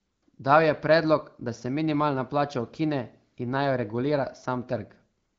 Dal je predlog, da se minimalna plača ukine in naj jo regulira sam trg.